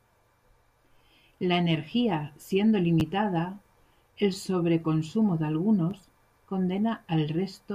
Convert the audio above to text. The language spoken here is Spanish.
La energía siendo limitada, el sobre-consumo de algunos condena al resto